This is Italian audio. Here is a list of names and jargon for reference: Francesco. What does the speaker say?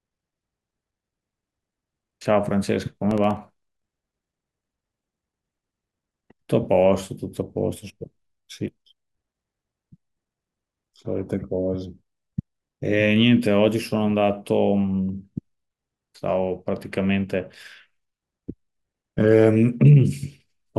Ciao Francesco, come va? Tutto a posto, tutto a posto, so- sì, solite cose. E niente, oggi sono andato, mh, stavo praticamente, ehm,